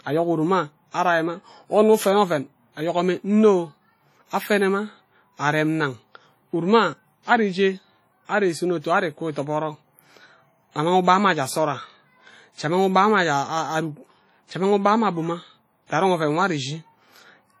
ayo urume ayo arai mma onno ufen oven ayogor mme nno afene mma arem nnamg uru mma ari sumo otu wo ari je arisun o otu wo ari ku idiboro mma ugbi onwi aje asara jee amang ugba enwe ije asara ja mmang ugba nna je aruk ja anong oven nwo ari ishi